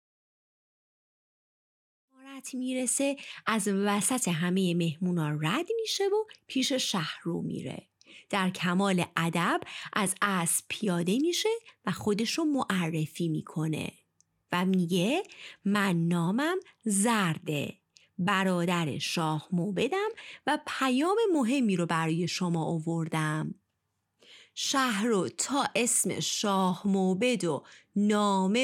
سوارکار که به امارت میرسه از وسط همه مهمونا رد میشه و پیش شهر رو میره در کمال ادب از اسب پیاده میشه و خودش رو معرفی میکنه و میگه من نامم زرده برادر شاه موبدم و پیام مهمی رو برای شما آوردم شهر رو تا اسم شاه موبد و نامه